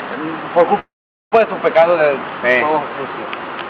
por culpa de tus pecados de todo.